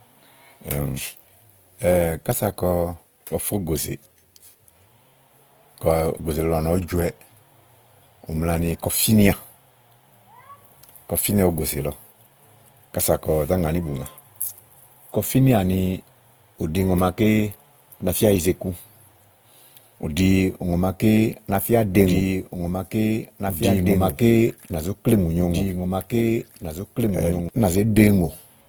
kása kɔ ofɛ́ ògòzè ka ògòzè lɔ nɔ̀nɔ ɔ̀ɔ jɔwɛ, ù mla ni kɔ fínɛà kɔ fínɛ ògòzè lɔ kása kɔ zá ŋa níìbùŋà. Kɔ fínɛà ni ùɖí ùŋò màaké na fíá yize iku, ù ɖi ùŋò màaké na fíá ɖe ùŋò, ù ɖi ùŋò màaké nà zó kloò ìmù nyoùŋò ú nàzé ɖe ùŋò,